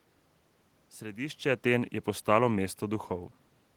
Središče Aten je postalo mesto duhov.